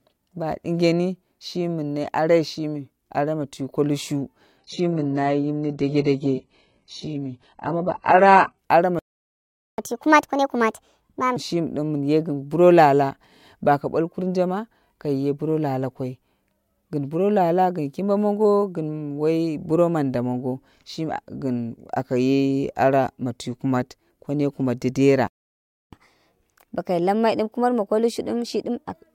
ba ɗingeni, shimi mni nai arai shimi ara ma twi ko lushu, shimin nayi yimni dage dage, shimi, amma bo ara, ara ma twi kumat, konai kumat, manu shimi dim min ye gin bwo lwa- lwa baka ɓwal kumje ma kai ye buro lwa- lwa koi gin buro lwa- lwa gin kimba mongo, gin woi buro manda mongo shimi aka ye ara matwikumat konoi kumat dedera. Bo kai kammai dim kuma ko lushu dim, shi dim.